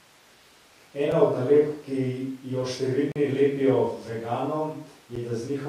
Ena od nalepk, ki jo številni lepijo veganom, je, da z njihovo